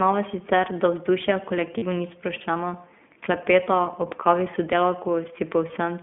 Priznava sicer, da vzdušje v kolektivu ni sproščeno, klepeta ob kavi s sodelavko si po vsem